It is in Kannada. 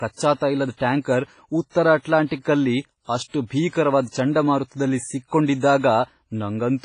ಕಚ್ಚಾ ತೈಲದ್ ಟ್ಯಾಂಕರ್ ಉತ್ತರ ಅಟ್ಲಾಂಟಿಕ್ಕಲ್ಲಿ ಅಷ್ಟ್ ಭೀಕರವಾದ್ ಚಂಡಮಾರುತ್ದಲ್ಲಿ ಸಿಕ್ಕೊಂಡಿದ್ದಾಗ ನಂಗಂತೂ